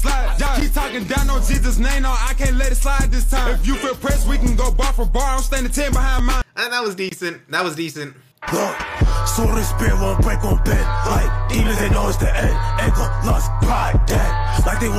knocking down on Jesus' name. No, I can't let it slide this time. If you feel pressed, we can go bar for bar. I'm standing 10 behind mine. And ah, that was decent. That was decent. Soon as spirit won't break, will bed. Like demons, they know it's the end. Eh, Ankle, lust, pride, dead. Like they will